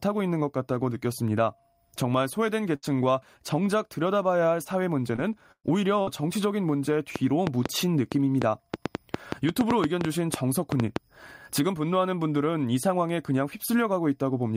못하고 있는 것 같다고 느꼈습니다. 정말 소외된 계층과 정작 들여다봐야 할 사회 문제는 오히려 정치적인 문제 뒤로 묻힌 느낌입니다. 유튜브로 의견 주신 정석훈님. 지금 분노하는 분들은 이 상황에 그냥 휩쓸려 가고 있다고